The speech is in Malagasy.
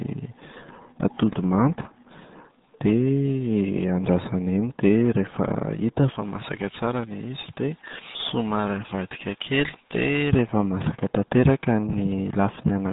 atody manta, dia andrasana eny dia rehefa hita fa masaka tsara ilay izy dia somary avadika kely. Dia rehefa masaka tanteraka ny lafiny